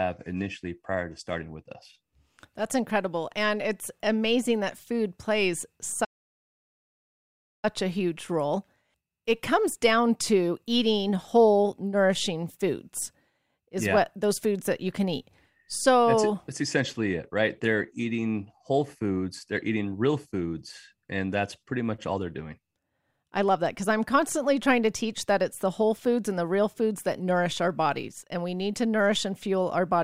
have initially prior to starting with us. That's incredible. And it's amazing that food plays such a huge role it comes down to eating whole, nourishing foods, is yeah. what those foods that you can eat. So that's, that's essentially it, right? They're eating whole foods, they're eating real foods, and that's pretty much all they're doing. I love that because I'm constantly trying to teach that it's the whole foods and the real foods that nourish our bodies, and we need to nourish and fuel our bodies